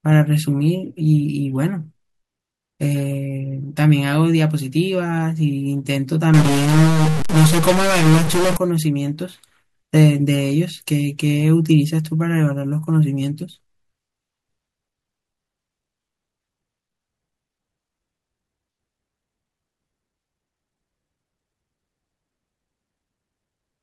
Para resumir y, y bueno. Eh, también hago diapositivas y intento también, no sé cómo evalúas tú los conocimientos de, de ellos, qué, qué utilizas tú para evaluar los conocimientos